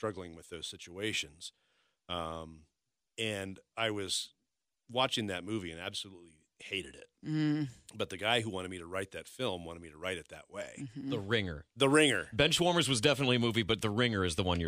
struggling with those situations um, and i was watching that movie and absolutely hated it. Mm. But the guy who wanted me to write that film wanted me to write it that way. Mm-hmm. The Ringer. The Ringer. Benchwarmers was definitely a movie, but The Ringer is the one you're